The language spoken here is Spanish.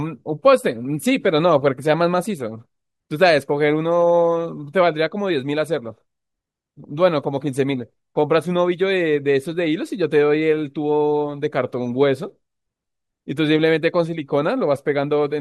Un, un poste, mm, sí, pero no, porque sea más macizo. Tú sabes, coger uno te valdría como 10 mil hacerlo. Bueno, como 15 mil. Compras un ovillo de, de esos de hilos y yo te doy el tubo de cartón hueso. Y tú simplemente con silicona lo vas pegando en